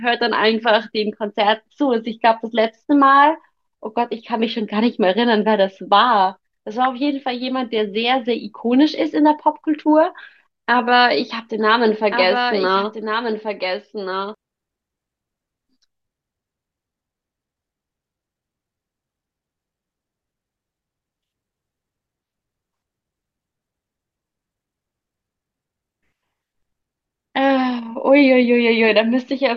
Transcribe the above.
höre dann einfach den Konzert zu. Also ich glaube, das letzte Mal, oh Gott, ich kann mich schon gar nicht mehr erinnern, wer das war. Das war auf jeden Fall jemand, der sehr, sehr ikonisch ist in der Popkultur, aber ich habe den Namen vergessen. Ne? Äh, uiuiuiui, da müsste ich ja